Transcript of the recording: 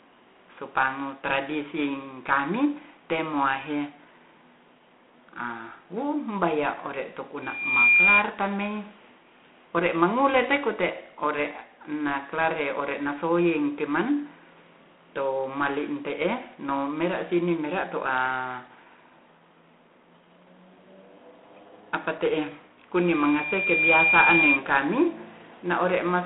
su pango tradisi kami te muahi bum baya ore tokuna makelar tamei ore mangule takute ore na klar ore nasuying keman to mali te'e ni mera sini mera to a apa te'e kuni mangase kebiasaan neng kami na ore masoe